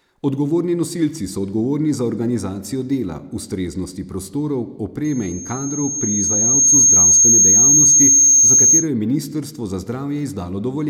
Odgovorni nosilci so odgovorni za organizacijo dela, ustreznosti prostorov, opreme in kadrov pri izvajalcu zdravstvene dejavnosti, za katero je ministrstvo za zdravje izdalo